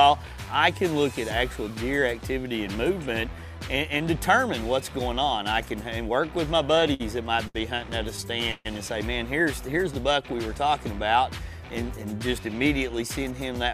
all, I can look at actual deer activity and movement and, and, determine what's going on. I can work with my buddies that might be hunting at a stand and say, man, here's, here's the buck we were talking about and, and, just immediately send him that